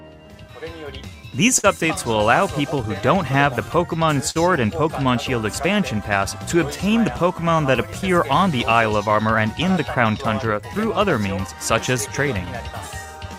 These updates will allow people who don't have the Pokemon Sword and Pokemon Shield expansion pass to obtain the Pokemon that appear on the Isle of Armor and in the Crown Tundra through other means, such as trading.